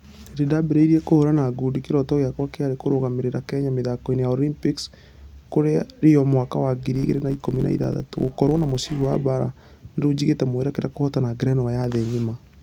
Hĩndĩ ndambereirie kũhũrana ngundi kĩroto giakwa kĩarĩ kũrũgamĩrĩra kenya mĩthako-inĩ ya olympics kũrĩa rio mwaka wa ngiri igĩrĩ na ikũmi na ithathatũ. Gũkorwo na mũcibi wa baara na rĩu jigĩte mwerekera kũhotana ngerenwa ya thĩ ngima.